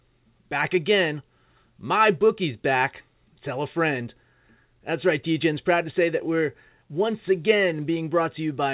Back again. My bookie's back. Tell a friend. That's right, DJ's proud to say that we're once again being brought to you by